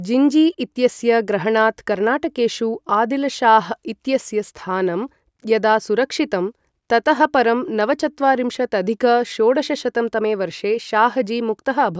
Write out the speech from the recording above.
जिन्जी इत्यस्य ग्रहणात् कर्नाटकेषु आदिल् शाह् इत्यस्य स्थानं यदा सुरक्षितं, ततः परं नवचत्वारिंशदधिक षोडशशतं तमे वर्षे शाहजी मुक्तः